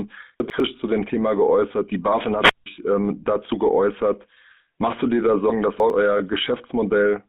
kritisch zu dem Thema geäußert. Die BaFin sich ähm, dazu geäußert. Machst du dir da Sorgen, dass euer Geschäftsmodell